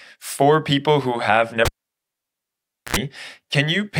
for people who have never company, can you paint